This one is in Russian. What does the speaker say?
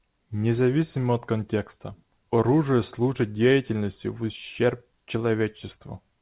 Независимо от контекста, оружие служит деятельности в ущерб человечеству.